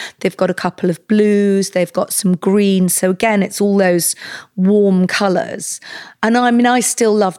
they've got a couple of blues, they've got some green. So again, it's all those warm colors. And I mean, I still love